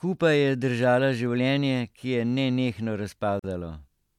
Skupaj je držala življenje, ki je nenehno razpadalo.